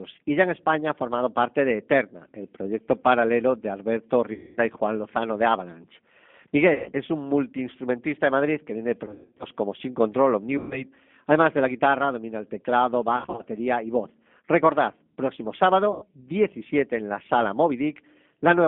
Y ya en España ha formado parte de Eterna, el proyecto paralelo de Alberto Rionda y Juan Lozano de Avalanche. Miguel es un multiinstrumentista de Madrid que viene de proyectos como Sin Control o New Además de la guitarra, domina el teclado, bajo, batería y voz. Recordad, próximo sábado, 17 en la sala Moby Dick, la nueva